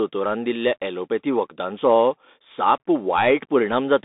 दोतोरान दिल्ल्या ऍलोपेथी वखदांचो साप वायट परिणाम